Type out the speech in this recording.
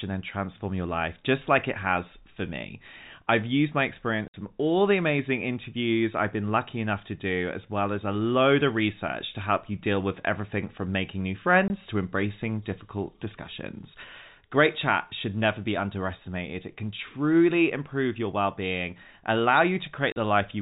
and transform your life, just like it has for me. I've used my experience from all the amazing interviews I've been lucky enough to do, as well as a load of research to help you deal with everything from making new friends to embracing difficult discussions. Great chat should never be underestimated. It can truly improve your well being, allow you to create the life you